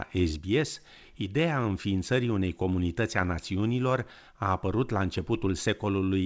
SBS, ideea înființării unei comunități a națiunilor a apărut la începutul secolului